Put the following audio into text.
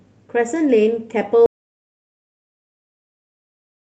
Crescent Lane Keppel